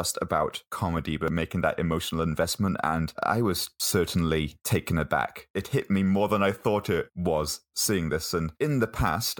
just about comedy, but making that emotional investment. And I was certainly taken aback. It hit me more than I thought it was seeing this. And in the past,